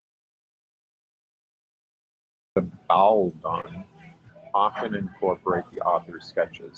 zibaldone often incorporate the author's sketches.